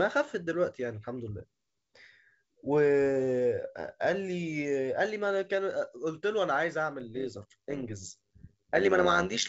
ما خفت دلوقتي يعني الحمد لله وقال لي قال لي ما انا كان قلت له انا عايز اعمل ليزر انجز قال لي ما انا ما عنديش